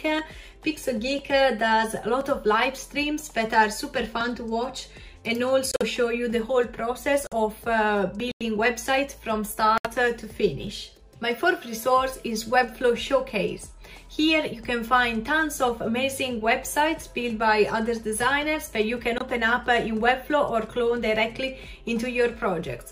Pixel Geek does a lot of live streams that are super fun to watch and also show you the whole process of uh, building websites from start uh, to finish. My fourth resource is Webflow Showcase. Here you can find tons of amazing websites built by other designers that you can open up in Webflow or clone directly into your projects.